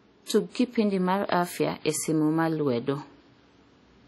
tug kipindi mar afya e simu ma lwedo